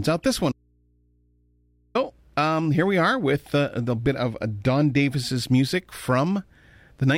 out this one So um, here we are with uh, the bit of uh, Don Davis's music from the